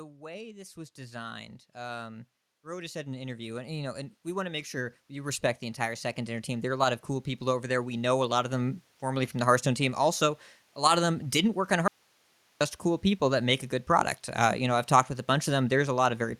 way this was designed. Um, said in an interview, and you know, and we want to make sure you respect the entire second dinner team. There are a lot of cool people over there. We know a lot of them formerly from the Hearthstone team. Also, a lot of them didn't work on just cool people that make a good product. Uh, you know, I've talked with a bunch of them. There's a lot of very